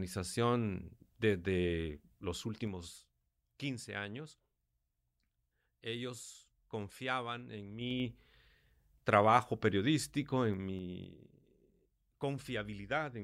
organización desde los últimos 15 años. Ellos confiaban en mi trabajo periodístico, en mi confiabilidad, en